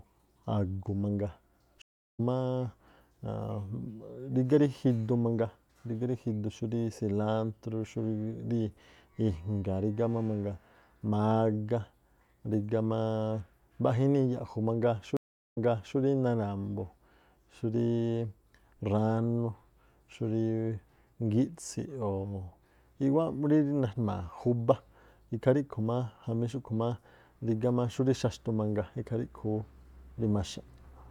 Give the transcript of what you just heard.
a̱gu̱ mangaa mangaa. Xúꞌkhu̱ máá rígá rí jidu mangaa, rígá rí jidu xúrí silántrú, xúrí i̱- i̱jngaa̱ rígá má mangaa, mágá, rí má mbaꞌja inii ya̱ꞌju̱ mangaa, xúrí narambu̱ xúrí ránú, xúríí ngítsiꞌ o̱ i̱ꞌwáꞌ múrí najma̱a̱ júbá, ikhaa ríꞌkhu̱ má jamí xúꞌkhu̱ má rígá má xúrí xaxtu mangaa, ikhaa ríꞌkhu̱ ú.